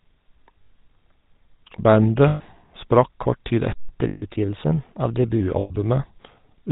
Bandet sprakk kort tid etter utgivelsen av debutalbumet ,